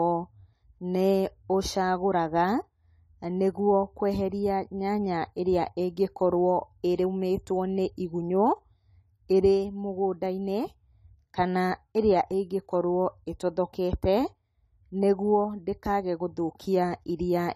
nĩ ũcagũraga nĩgũo kũeheria nyanya ĩrĩa ĩngĩkorũo ĩrũmĩtwo nĩ igũnyũ ĩrĩ mũgũnda-inĩ kana ĩrĩa ĩngĩkorwo ĩtothokete nĩguo ndĩkage gũthũkia iria